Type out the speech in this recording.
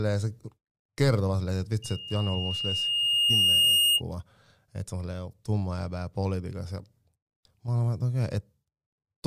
silleen, se kertova silleen, että vitsi, että Jani on ollut silleen himmeä esikuva. Että se on silleen tumma pää politiikassa. Ja mä olen että okei, okay, että